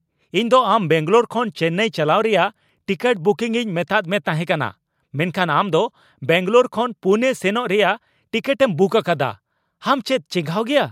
! ᱤᱧ ᱫᱚ ᱟᱢ ᱵᱮᱝᱜᱟᱞᱳᱨ ᱠᱷᱚᱱ ᱪᱮᱱᱱᱟᱭ ᱪᱟᱞᱟᱣ ᱨᱮᱭᱟᱜ ᱴᱤᱠᱤᱴ ᱵᱩᱠᱤᱝ ᱤᱧ ᱢᱮᱛᱟᱫ ᱢᱮ ᱛᱟᱦᱮᱸ ᱠᱟᱱᱟ ᱢᱮᱱᱠᱷᱟᱱ ᱟᱢ ᱫᱚ ᱵᱮᱝᱜᱟᱞᱳᱨ ᱠᱷᱚᱱ ᱯᱩᱱᱮ ᱥᱮᱱᱚᱜ ᱨᱮᱭᱟᱜ ᱴᱤᱠᱤᱴᱮᱢ ᱵᱩᱠ ᱟᱠᱟᱫᱟ ᱾ ᱟᱢ ᱪᱮᱫ ᱪᱮᱸᱜᱷᱟᱣ ᱜᱮᱭᱟ